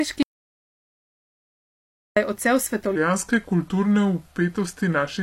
plemiških odsev svetovljanske kulturne vpetosti naših